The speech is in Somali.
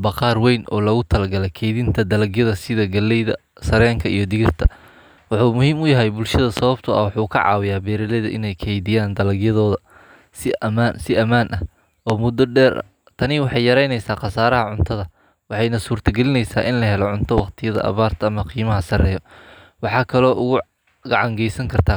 baqar weyn oo logu tala gale kedinta dalagyaada sitha galeyda sarenka iyo digirta, wuxuu muhiim u yahay bulshaada sawabto ah wuxuu kacawiya beera leyda in ee kedhiyan dalagyadoda si aman ah oo mudo deer tani waxee yareynesa qasara cuntadha waxena surta galineysa in lahelo cunto waqtiyaada abarta ama cutadha sareyo, waxaa kalo uga gesan kartaa